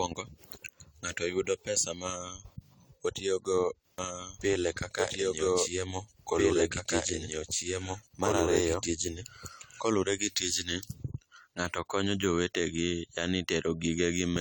ng'ato yudo pesa ma otiyogo pile kaka e nyiewo chiemo koluwore gi tijni. Mar ariyo, koluwore gi tijni, ng'ato konyo jowetegi yani tero gigegi